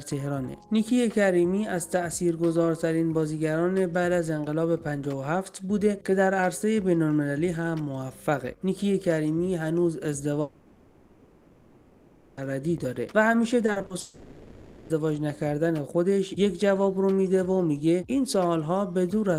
تهرانه نیکی کریمی از تاثیرگذارترین بازیگران بعد از انقلاب 57 بوده که در عرصه بینالمللی هم موفقه نیکی کریمی هنوز ازدواج مجردی داره و همیشه در پاسخ ازدواج نکردن خودش یک جواب رو میده و میگه این سالها به دور از